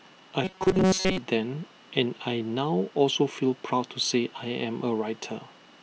I couldn't say IT then and I now also feel proud to say I am A writer